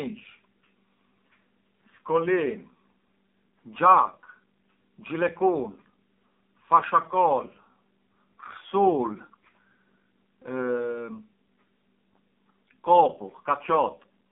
skolin, xhakë, xhilekun, fashakol, ksulë, kopull, kaçot.